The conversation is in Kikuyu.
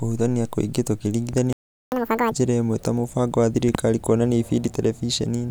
kũhutania kũingĩ tũkĩringithania na mũbango wa njĩra ĩmwe ta mũbango wa thirikari wa kuonania ibindi terebiceni-inĩ.